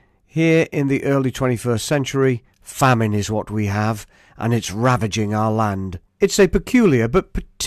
here in the early 21st century, famine is what we have, and it's ravaging our land. It's a peculiar but